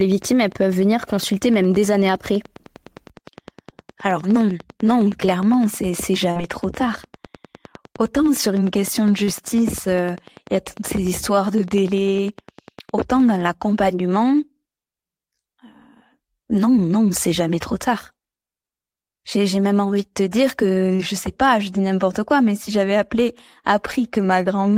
les victimes elles peuvent venir consulter même des années après Alors non, non, clairement, c'est jamais trop tard. Autant sur une question de justice, euh, il y a toutes ces histoires de délai, autant dans l'accompagnement, non, non, c'est jamais trop tard. J'ai même envie de te dire que, je sais pas, je dis n'importe quoi, mais si j'avais appelé, appris que ma grand-mère,